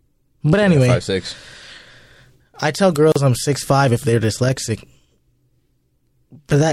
But anyway, yeah, five six. I tell girls I'm six five if they're dyslexic, but that